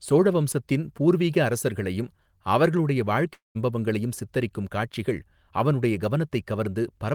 சோழ வம்சத்தின் பூர்வீக அரசர்களையும் அவர்களுடைய வாழ்க்கைச் சம்பவங்களையும் சித்தரிக்கும் காட்சிகள் அவனுடைய கவனத்தைக் கவர்ந்து